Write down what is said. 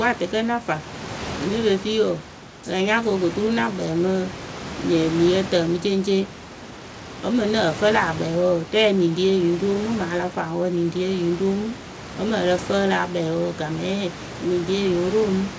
ko atɛkǝ na faŋ vǝ́ ne pe fii wǝǝ a la nya ko ko turu na kpɛɛ mɨ eniyǝ tǝ mɨ cɛŋceŋ wǝ́ mɨŋ nǝǝ fǝlɨ a kpɛɛ wǝǝ rɛɛ eniŋrieyɨŋ roo mɨ ma la faŋ wǝ; eniŋrieyǝ ŋ roo mɨ. Wǝ́ mɨŋ ǝ lǝ fǝǝlǝ akpɛɛ wǝǝ gamɛ eniŋrie yóo ro mɨ.